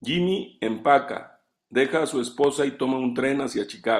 Jimmy empaca, deja a su esposa y toma un tren hacia Chicago.